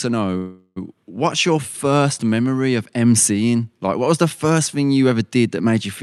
to know what's your first memory of emceeing? Like, what was the first thing you ever did that made you think,